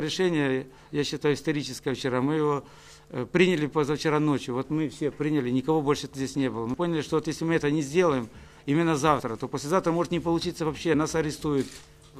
решение, я считаю, историческое вчера. Мы его э, приняли позавчера ночью. Вот мы все приняли, никого больше здесь не было. Мы поняли, что вот если мы это не сделаем именно завтра, то послезавтра может не получиться вообще, нас арестуют.